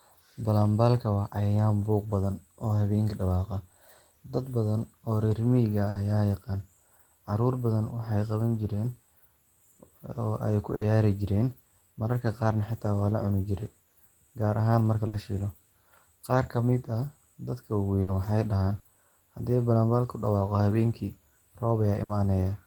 Balanbaalka waa cayayaan buuq badan oo habeenkii dhawaaqa. Dad badan oo reer miyiga ah ayaa yaqaan. Carruur badan waxay qaban jireen oo ay ku ciyaari jireen, mararka qaarna xitaa waa la cuni jiray, gaar ahaan marka la shiilo. Qaar ka mid ah dadka waaweyn waxay dhahaan, haddii balanbaalku dhawaaqo habeenkii, roob ayaa imanaya.